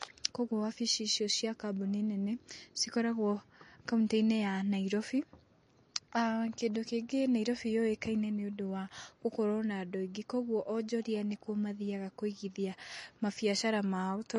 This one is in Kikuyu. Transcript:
koguo wabici icio cia kambuni nene cikoragwo kauntĩ-inĩ ya Nairobi. Kĩndũ kĩngĩ wabici ya Nairobi yũĩkaine nakĩo nĩ ũndũ wa gũkorwo na andũ aingĩ kũoguo onjoria ĩkuo mathiaga kũigithia mabiacara mao